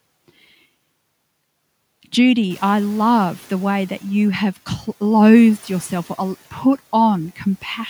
Judy, I love the way that you have clothed yourself or uh, put on compassion,